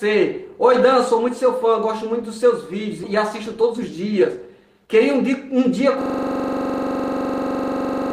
Oi Dan, sou muito seu fã, gosto muito dos seus vídeos e, e assisto todos os dias. Queria um dia, um dia